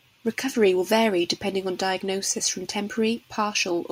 Recovery will vary depending on diagnosis from temporary, partial or